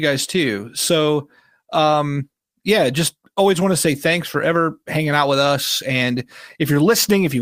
guys too. So um yeah, just always want to say thanks for ever hanging out with us. And if you're listening, if you